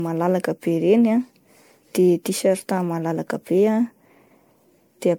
malalaka be ireny ah, de tiserta malalaka be ah, de